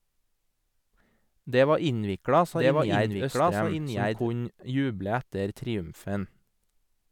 Det var innvikla sa Ingjerd Østrem , som kunne juble etter triumfen.